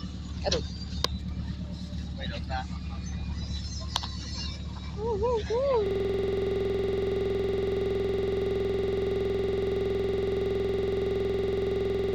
hết được quay được ta